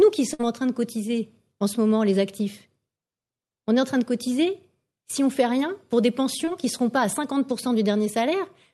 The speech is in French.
Nous qui sommes en train de cotiser en ce moment, les actifs On est en train de cotiser, si on fait rien, pour des pensions qui ne seront pas à 50% du dernier salaire,